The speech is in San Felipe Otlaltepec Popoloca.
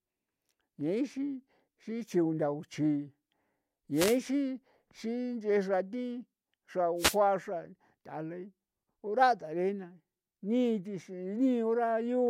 yexin xi chi ndaguchi yexin xi nch'e xra thi xrau juaa xra t'ale uraa t'arena ni tix'ena ni ura yu